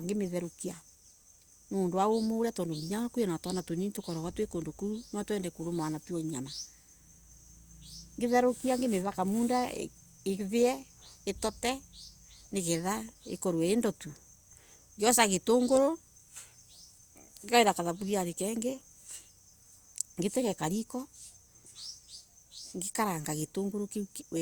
ngimetherukia nondu wa uumu uria tondo kwi twaana twi kondo kuo no ni twende kuvoma nyama ngitherukia ngimiva muda ivie itote ngiosa gitungulu na thavuria ingi tungeluga